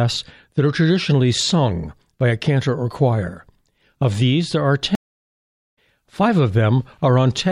Mass that are traditionally sung by a cantor or choir. Of these, there are 10. Five of them are on